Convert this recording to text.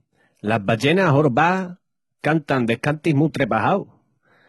las ballenas jorobás cantan descantis mu trebajaus.